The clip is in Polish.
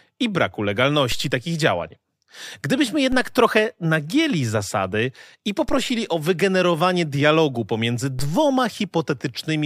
i braku legalności takich działań. Gdybyśmy jednak trochę nagieli zasady i poprosili o wygenerowanie dialogu pomiędzy dwoma hipotetycznymi